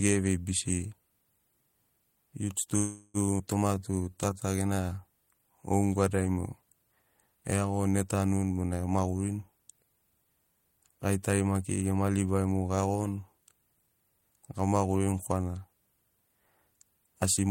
gere vei bisiri youths tu toma tu ta ta gena oun gwadai mogo e iagoni etanuni bona emagurini gai tari maki gema libai mogo gaiagomani gamagurini korana asi